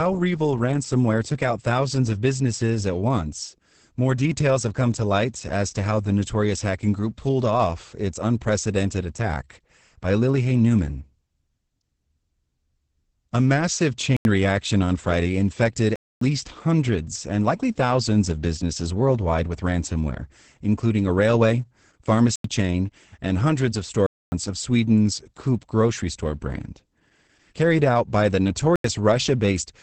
How REvil ransomware took out thousands of businesses at once. More details have come to light as to how the notorious hacking group pulled off its unprecedented attack by Lily Hay Newman. A massive chain reaction on Friday infected least hundreds and likely thousands of businesses worldwide with ransomware, including a railway, pharmacy chain, and hundreds of storefronts of Sweden's Coop grocery store brand. Carried out by the notorious Russia based